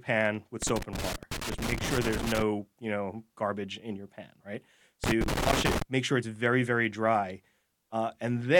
pan with soap and water. Just make sure there's no, you know, garbage in your pan, right? So you wash it, make sure it's very, very dry, uh, and